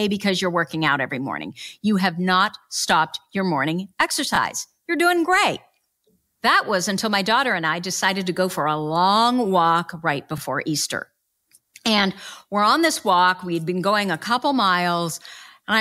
because you're working out every morning. You have not stopped your morning exercise. You're doing great. That was until my daughter and I decided to go for a long walk right before Easter. And we're on this walk. We had been going a couple miles and I